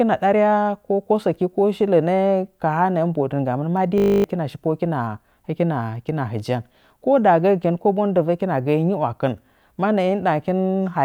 hɨkina ɗarya ko kozaki ko shi lənə ka haa mbohadɨn gamɨ madiye hɨkɨna shi pohaa hɨkina hɨjan. ko daa gaa gɨkin kobon diva hɨkina ga'a nyiwakin. Ma naa